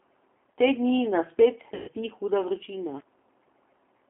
Te dni nas spet pesti huda vročina.